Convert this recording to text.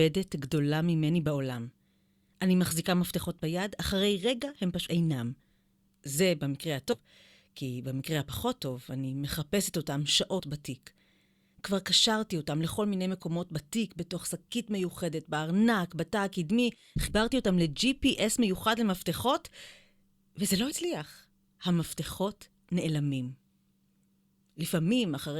מאבדת גדולה ממני בעולם. אני מחזיקה מפתחות ביד, אחרי רגע הם פשוט אינם. זה במקרה הטוב, כי במקרה הפחות טוב אני מחפשת אותם שעות בתיק. כבר קשרתי אותם לכל מיני מקומות בתיק, בתוך שקית מיוחדת, בארנק, בתא הקדמי, חיברתי אותם ל-GPS מיוחד למפתחות, וזה לא הצליח. המפתחות נעלמים. לפעמים, אחרי